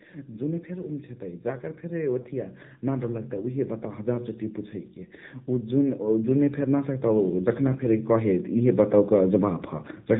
। जुन फेरी उम्छेतइ जाकर फेरी ओथिय नाडौल लगताइ उहे बतवा हजार चोटी पुछैकी । उ जुन फेरी नाही सकताउ जखना फेरी कहे इहे बतवक जबाफ ।